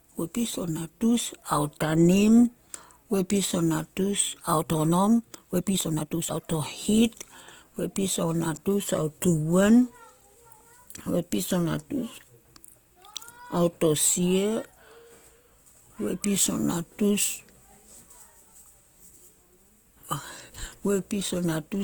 huepis o natus ao tanim, huepis o natus ao tonom, huepis o natus ao tohit, huepis o natus ao tuwen, huepis o natus ao tosia- huepis o natus huepis o natus